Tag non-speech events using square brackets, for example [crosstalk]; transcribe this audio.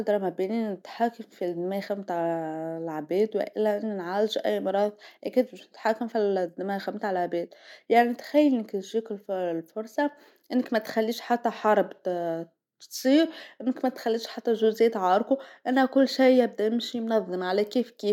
ما بين نتحكم في الدماغ متاع [hesitation] العباد وإلا نعالج أي مراض أكيد باش نتحكم في دماغ تاع العباد، لأن كان تجيك ال- الفرصه أنك ما تخليش حتى حرب [hesitation] ت- تصير، أنك ما تخليش حتى زوز يتعاركو، أن كل شي يبدا يمشي منظم على كيف كيفك،